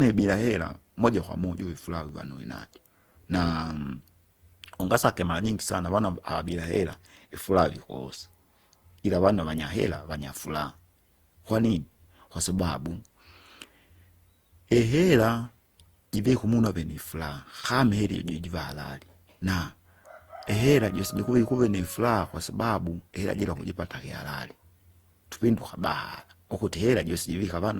bila hera moja kwamoja uve ifuraha wiwa nuwinajo, naamu ungasake maranyingi sana avana vu abila hera, ifura vikosa, ila avana vanyahea, vanyafuraha, kwanini? kwasababu, ihera! jivika umunu ave nifuraha, kama ihera ijo jiva harali, na, ihera jose jikuvika uve nifuraha kwasababu, ihera jira kujipata kiharali. Tupinduka bahara, ukuti ihera josi jivika avanu